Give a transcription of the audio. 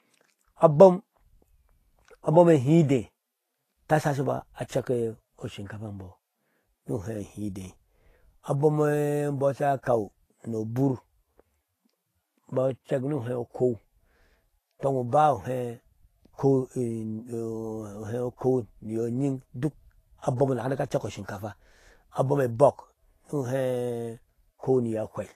abom, abom ehidee ta shashibɔ acek ioshinkata e imbɔɔ ni uhɛɛ ehide, abom ebɔ sha kaw ni our, imbɔɔ acek ni uhɛɛ ukow, tɔŋ uba uhɛɛ ukow niyɔ nyin abom dak anyibɔ acek oshinkafa, abom ebɔk ni uhɛɛ ekow ni yɔɔ hwei